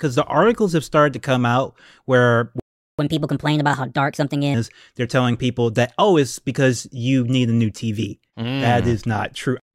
because the articles have started to come out where when people complain about how dark something is, they're telling people that, oh, it's because you need a new TV. Mm. That is not true.